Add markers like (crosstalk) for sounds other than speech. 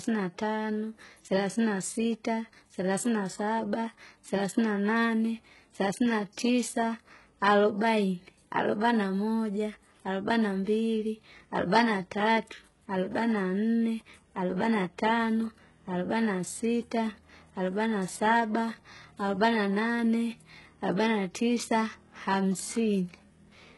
natano, salasini nasta, salasini nasaba, salasini nanane, salasini natisa, arobaini, arobana moja, arobana mbili, arobana tatu, arobana nne, arobanatano, arobana sita, (noise) aroban saba, (noise) arobana nane, (noise) arobana tisa, (noise) hamsini. (noise)